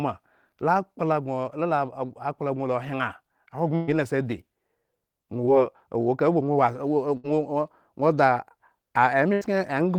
angyi la asi adi “ŋwo wo-ŋwo wo ekahe oba ŋwo ŋwo ŋwo ŋwo da ah emachken enghba